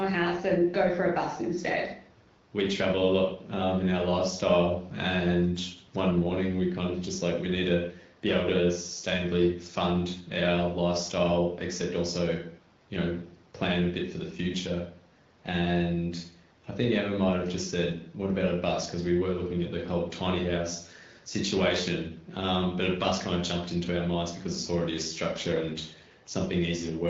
house and go for a bus instead? we travel a lot um, in our lifestyle. And one morning we kind of just like, we need to be able to sustainably fund our lifestyle, except also, you know, plan a bit for the future. And I think Emma might have just said, what about a bus? Because we were looking at the whole tiny house situation. Um, but a bus kind of jumped into our minds because it's already a structure and something easy to